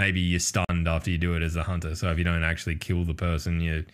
maybe you're stunned after you do it as a hunter. So if you don't actually kill the person, you